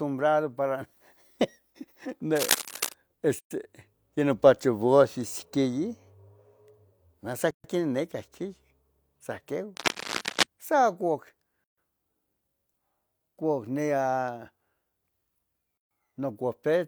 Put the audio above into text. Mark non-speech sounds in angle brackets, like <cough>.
acostumbradoh para <laughs> ne este, inupachuvohyis quiyih, nah sa quin nenicah quin. sahqueuh, sa cuc, cuhnea, nocuhtet,